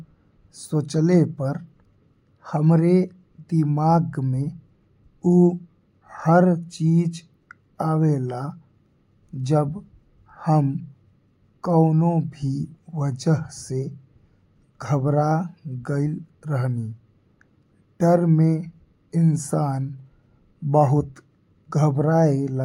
सोचले पर हमरे दिमाग में ऊ हर चीज आवेला जब हम कउनो भी वजह से घबरा गइल रहलनी। डर में इंसान बहुत घबराए